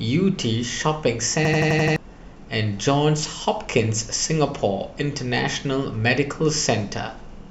Yew Tee Shopping Centre and Johns Hopkins Singapore International Medical Centre